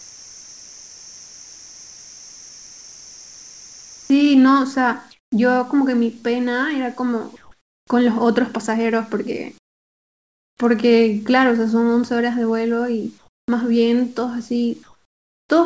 Sí, no, o sea, yo como que mi pena era como con los otros pasajeros porque, porque claro, o sea, son 11 horas de vuelo y más bien todos así, todos